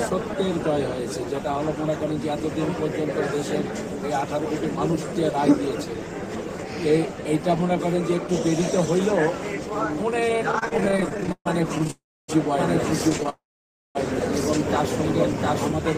সত্যের জয় হয়েছে যেটা আমরা মনে করেন যে এতদিন পর্যন্ত দেশের এই আঠারো কোটি মানুষকে রায় দিয়েছে এই এইটা মনে করেন যে একটু দেরিতে হইলেও অনেক অনেক মানে খুশি বয় নিয়ে আসছে এবং তার সঙ্গে আমাদেরও